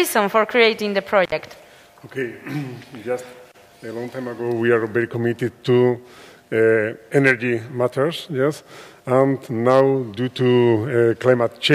reason for creating the project? Okay, just a long time ago, we are very committed to uh, energy matters, yes. And now, due to uh, climate